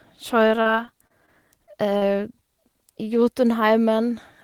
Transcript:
Kjøre Jotunheimen,